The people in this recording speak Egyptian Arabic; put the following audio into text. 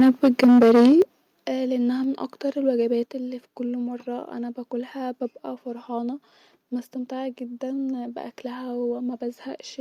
لان الكلاب وفيه-جداا لل-شخص او صاحبها-بتحس بيك لما بتبقي زعلان او مدايق-وبتحاول انها تخليك فرحان-لانها بتبقي مدايقه علي زعلك-فا بتبقي بتحاول علي قد ما تقدرانها تخليك فرحان-وبيساعدك في حاجات كتير جدا في حياتك ممكن انو لو كان متدرب كويس انو هو يساعدك في حاجات كتير في البيت-بيساعد في حراسه بيساعد في اشخاص